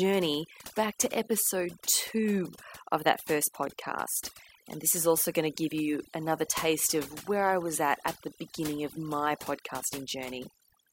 journey back to episode two of that first podcast. And this is also going to give you another taste of where I was at at the beginning of my podcasting journey.